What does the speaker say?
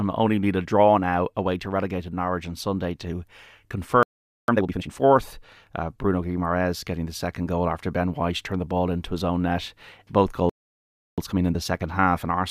only need a draw now away to relegated Norwich on Sunday to confirmed they will be finishing fourth. Uh, Bruno Guimaraes getting the second goal after Ben White turned the ball into his own net. Both goals coming in the second half, and